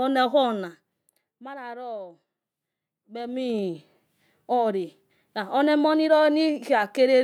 okho na. naro kpemibole. omoniya kele.